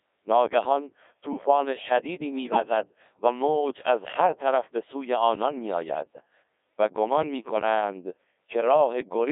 ناگهان طوفان شدیدی میوزد و موج از هر طرف به سوی آنان میآید و گمان می کنند که راه گریزی